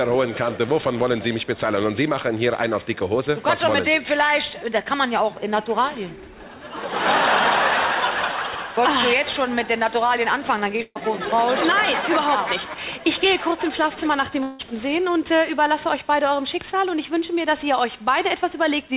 der hohen Kante. Wovon wollen Sie mich bezahlen? Und Sie machen hier einen auf dicke Hose? Du kannst doch mit dem vielleicht, da kann man ja auch in Naturalien. Wolltest du jetzt schon mit den Naturalien anfangen? Dann gehe ich mal kurz raus. Nein, überhaupt nicht. Ich gehe kurz im Schlafzimmer nach dem rechten Sehen und äh, überlasse euch beide eurem Schicksal. Und ich wünsche mir, dass ihr euch beide etwas überlegt, wie